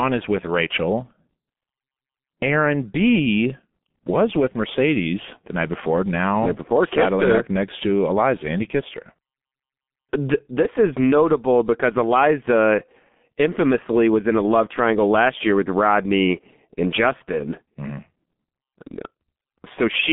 is with Rachel. Aaron B was with Mercedes the night before. Now night before, saddling up next to Eliza, and he kissed her. Th- this is notable because Eliza infamously was in a love triangle last year with Rodney and Justin. Mm-hmm. So she